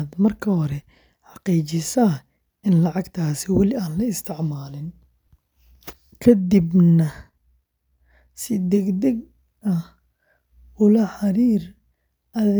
marka hore xaqiijisaa in lacagtaasi wali aan la isticmaalin, kadibna si degdeg ah ula xiriir adeeg